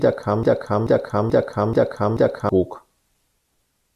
Fliederkamp Friedrichskoog.